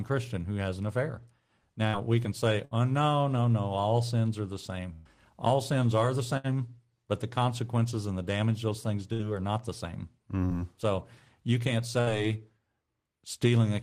Christian who has an affair. Now, we can say, oh, no, no, no, all sins are the same. All sins are the same, but the consequences and the damage those things do are not the same. Mm-hmm. So you can't say stealing a